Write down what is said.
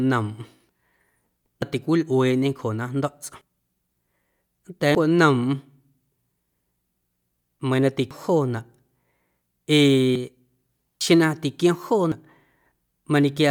nncwannoomꞌm ticwilꞌueeꞌñê ncjo na jndo̱ꞌ tsꞌom, nnda̱a̱ nncwanoomꞌm meiiⁿ na tiquiom joonaꞌ ee xeⁿ na tiquiom joonaꞌ mañequiaanaꞌ